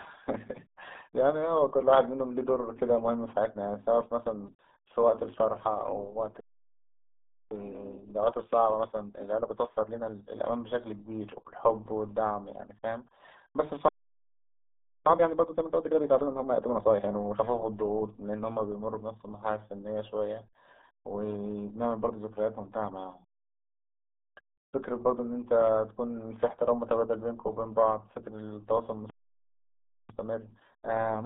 يعني هو كل واحد منهم ليه دور كده مهم في حياتنا يعني سواء في مثلا في وقت الفرحة أو وقت الأوقات الصعبة مثلا العيلة بتوفر لنا ال- الأمان بشكل كبير والحب والدعم يعني فاهم بس الصحاب يعني برضو زي ما أنت قلت كده بيساعدونا إن هم يقدموا نصايح يعني ويخففوا الضغوط لأن هم بيمروا بنفس المرحلة السنية شوية وبنعمل برضو ذكريات ممتعة معاهم. فكرة برضو إن أنت تكون في احترام متبادل بينك وبين بعض فكرة التواصل المستمر آه